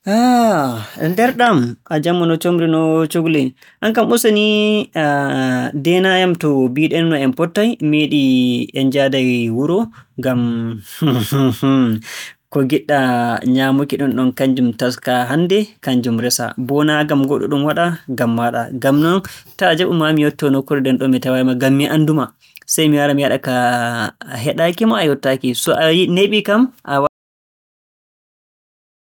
Ah, derɗam a jamo, no comri no cukle, aan kam useni ndeenaa yam to mbiiɗenno en pottay mi yiɗi en njahday wuro, ngam ko ngiɗɗaa nyaamuki ɗumɗon kannjum taskaa hannde, kannjum resaa, boo naa ngam goɗɗo ɗum waɗaa, ngam maaɗa. Ngam non taa jaɓu maa mi yottoo nokkuure nden ɗon mi tawaayi ma. Ngam mi anndu ma, sey mi wara mi waɗa ka heɗaaki ma a yottaaki. So a neeɓii kam a